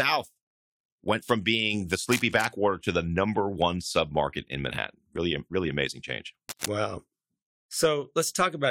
South went from being the sleepy backwater to the number one submarket in Manhattan. Really, really amazing change. Wow. So let's talk about